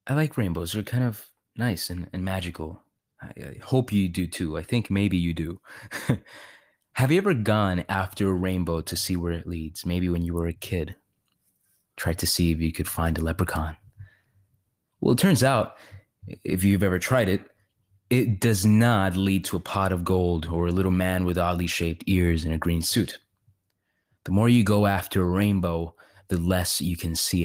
I like rainbows. They're kind of nice and, and magical. I, I hope you do too. I think maybe you do. Have you ever gone after a rainbow to see where it leads? Maybe when you were a kid, tried to see if you could find a leprechaun. Well, it turns out, if you've ever tried it, it does not lead to a pot of gold or a little man with oddly shaped ears in a green suit. The more you go after a rainbow, the less you can see